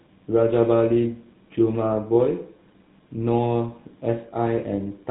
Rajabali Jumabhoy Noor S I and